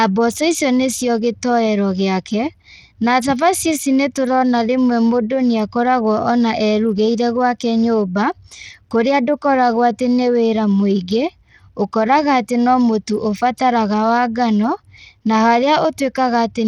mboco icio nĩcio gĩtoero gĩake, na cabaci ici nĩtũrona rĩmwe mũndũ nĩ akoragwo ona erugĩire gwake nyũmba kũrĩa ndũkoragwo atĩ nĩ wĩra mũingĩ. Ũkoraga atĩ no mũtu ũbataraga wa ngano na harĩa ũtuĩkaga atĩ